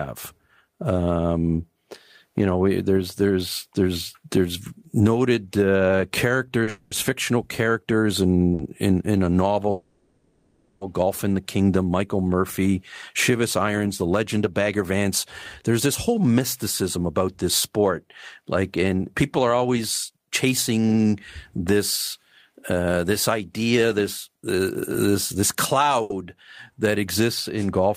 have. Um, you know, we, there's there's there's there's noted uh, characters, fictional characters in, in in a novel, Golf in the Kingdom, Michael Murphy, Shivas Irons, The Legend of Bagger Vance. There's this whole mysticism about this sport, like, and people are always chasing this uh, this idea, this uh, this this cloud that exists in